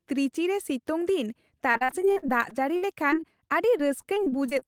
ᱛᱨᱤᱪᱤ ᱨᱮ ᱥᱤᱛᱩᱝᱫᱤᱱ ᱛᱟᱨᱟᱥᱤᱧᱮ ᱫᱟᱜ ᱡᱟᱹᱲᱤ ᱞᱮᱠᱷᱟᱱ ᱟᱹᱰᱤ ᱨᱟᱹᱥᱠᱟᱹᱧ ᱵᱩᱡᱷ ᱮᱫ